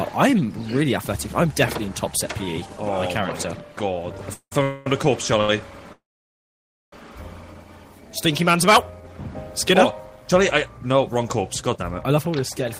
Well, I'm really athletic. I'm definitely in top set PE on oh, my character. My God. I found a corpse, Jolly. Stinky man's about. Skinner. Oh, Jolly, I... No, wrong corpse. God damn it. I love how we were scared for